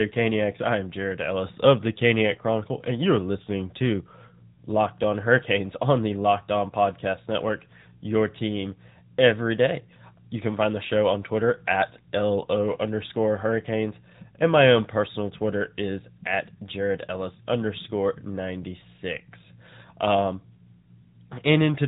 Caniacs. I am Jared Ellis of the Caniac Chronicle, and you're listening to Locked On Hurricanes on the Locked On Podcast Network, your team every day. You can find the show on Twitter at LO underscore hurricanes, and my own personal Twitter is at Jared Ellis underscore 96. Um, and in